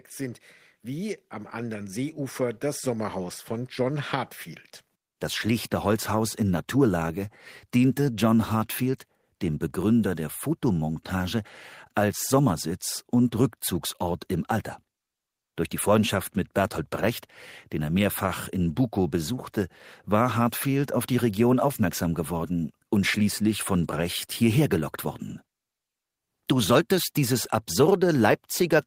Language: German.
sind, wie am anderen Seeufer das Sommerhaus von John Hartfield. Das schlichte Holzhaus in Naturlage diente John Hartfield, dem Begründer der Fotomontage, als Sommersitz und Rückzugsort im Alter. Durch die Freundschaft mit Bertolt Brecht, den er mehrfach in Buko besuchte, war Hartfield auf die Region aufmerksam geworden und schließlich von Brecht hierher gelockt worden. Du solltest dieses absurde Leipziger